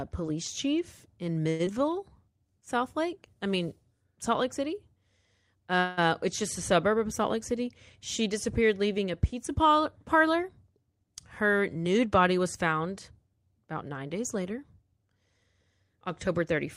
uh, police chief in Midvale, South Lake. I mean, Salt Lake City. Uh, it's just a suburb of Salt Lake City. She disappeared, leaving a pizza par- parlor. Her nude body was found about nine days later. October